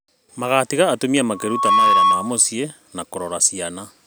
magatiga atumia makĩruta mawĩra ma mũciĩ na kũrora ciana.